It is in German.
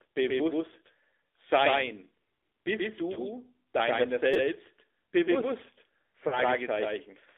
Selbstbewusstsein. Bist du deiner selbst bewusst? Fragezeichen.